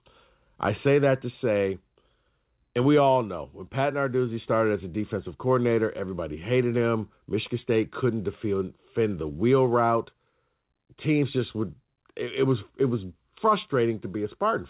I say that to say, and we all know when Pat Narduzzi started as a defensive coordinator, everybody hated him. Michigan State couldn't defend the wheel route. Teams just would. It, it was it was frustrating to be a Spartan